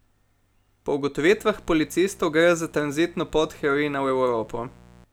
Po ugotovitvah policistov gre za tranzitno pot heroina v Evropo.